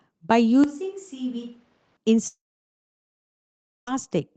by using seaweed plastic